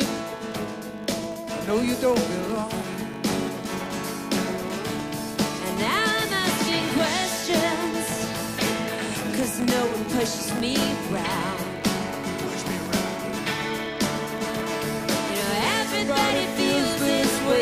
I know you don't belong. pushes me